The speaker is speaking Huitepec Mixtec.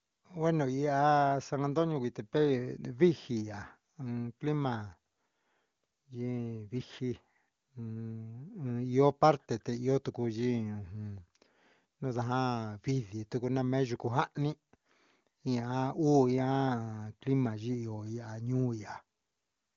Bueno ihá san antoni huitepec huiji ihá un ndima'a vinji, un ihó perte ihó kutijin, ujun najan vidii tunu namen yuku janní ihá ngu ian clima ihó ya'á ñiui ya'á.